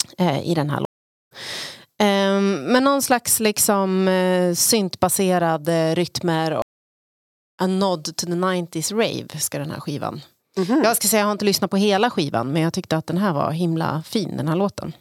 Eh, i den här Ehm, men någon slags liksom, eh, syntbaserade eh, rytmer och A nod to the 90s rave ska den här skivan. Mm -hmm. Jag ska säga jag har inte lyssnat på hela skivan men jag tyckte att den här var himla fin, den här låten.